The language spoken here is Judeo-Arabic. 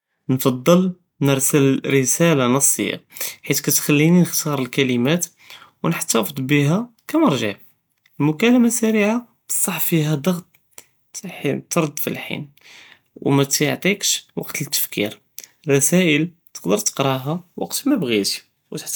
נקדמל נרסל רסאלה נסטיה, חית קטחליניי נכתאר אלכלימות ונהתפד ביהא כמרג'ע, אלמקאלמה אססעירה בסח פיהא דغط תערד פאלחין ומתיעתיקש וק תלתפיקיר, אלרסאיל תקדר תקראהא וק מא בג'יתי